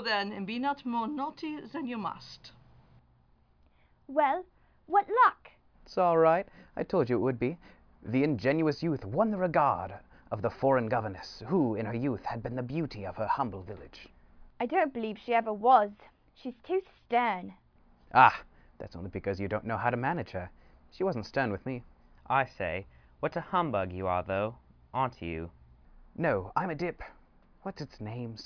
then and be not more naughty than you must. Well, what luck! It's all right. I told you it would be. The ingenuous youth won the regard of the foreign governess, who in her youth had been the beauty of her humble village. I don't believe she ever was. She's too stern. Ah, that's only because you don't know how to manage her. She wasn't stern with me. I say, what a humbug you are, though, aren't you? No, I'm a dip. What's its name?